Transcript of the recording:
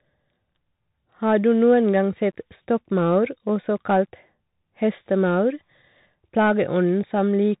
Har du noen gang sett stokkmaur, også kalt hestemaur, plageånden som liker